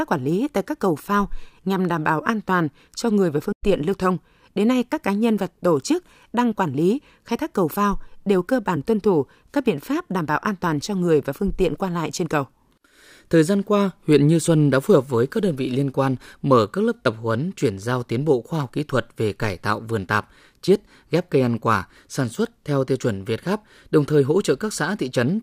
tác quản lý tại các cầu phao nhằm đảm bảo an toàn cho người và phương tiện lưu thông. Đến nay, các cá nhân và tổ chức đang quản lý, khai thác cầu phao đều cơ bản tuân thủ các biện pháp đảm bảo an toàn cho người và phương tiện qua lại trên cầu. Thời gian qua, huyện Như Xuân đã phối hợp với các đơn vị liên quan mở các lớp tập huấn chuyển giao tiến bộ khoa học kỹ thuật về cải tạo vườn tạp, chiết, ghép cây ăn quả, sản xuất theo tiêu chuẩn Việt Gáp, đồng thời hỗ trợ các xã thị trấn